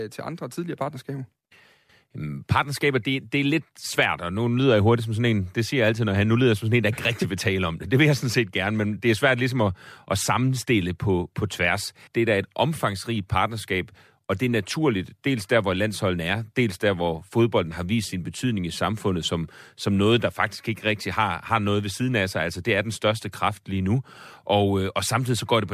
øh, til andre tidligere partnerskaber? Øhm, Partnerskaber, det, det er lidt svært, og nu lyder jeg hurtigt som sådan en, det siger jeg altid, når han nu lyder som sådan en, der ikke rigtig vil tale om det. Det vil jeg sådan set gerne, men det er svært ligesom at, at sammenstille på, på tværs. Det er da et omfangsrigt partnerskab, og det er naturligt, dels der, hvor landsholdene er, dels der, hvor fodbolden har vist sin betydning i samfundet som, som noget, der faktisk ikke rigtig har, har noget ved siden af sig. Altså, det er den største kraft lige nu, og, øh, og samtidig så går det på